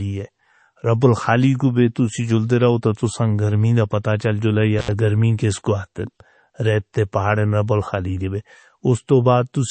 ہے۔ ربّول خالی کو بے تُوسی جھولتے رہو، تب تُو سنگ گرمی کا پتا چل۔ جولائی گرمی کے سکوٹ رہتے پہاڑ، اینڈ ربّول خالی رے۔ اُس تو بات تُسی،